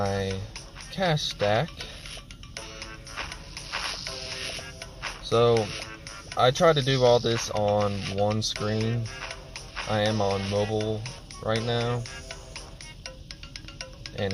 my cash stack. So I try to do all this on one screen. I am on mobile right now. And